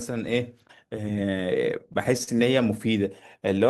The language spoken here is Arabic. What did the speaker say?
مثلا ايه آه، بحس ان هي مفيدة اللي